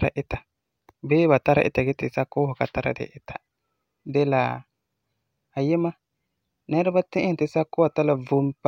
ita, bii ba tara ita gee ti sakuusi ba ka tara ita de la; ayima, nɛreba ti'isɛ ti sakua tari la vom